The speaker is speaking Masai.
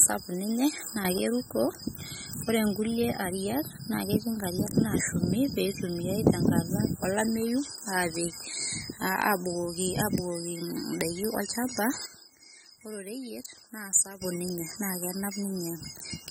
sapuk ninye ,na keruko ore inkulie ariak, na ketii inkariak nashumi petumiyai tenkata olameyu, apik abukoki abukoki indaiki olchamba, ore oreyiet, na sapuk ninye, na